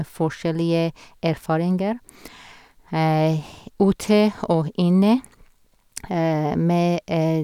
forskjellige erfaringer ute og inne med en